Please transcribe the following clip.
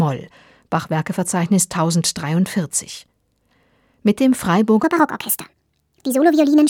Bachwerkeverzeichnis 1043. Mit dem Freiburger Barockorchester. Die Soloviolinen